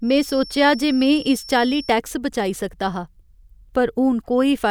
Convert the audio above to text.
में सोचेआ जे में इस चाल्ली टैक्स बचाई सकदा हा, पर हून कोई